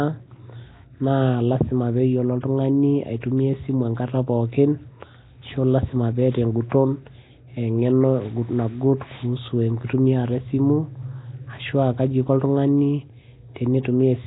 naa lasima pee eyiolou oltungani aitumia esimu enkata pookin, ashu lasima peeta eng'uton, engeno nagut kuusu enkitumiata esimu, ashu kaji iko oltungani tenitumia